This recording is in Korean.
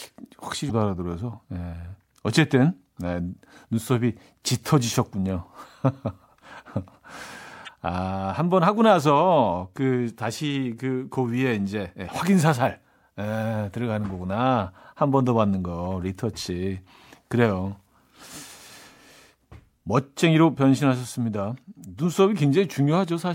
확실히 알아들어서, 예. 어쨌든, 네, 눈썹이 짙어지셨군요. 아, 한번 하고 나서, 그, 다시 그, 그 위에 이제, 예, 확인사살, 예, 들어가는 거구나. 한 번 더 받는 거, 리터치. 그래요. 멋쟁이로 변신하셨습니다. 눈썹이 굉장히 중요하죠,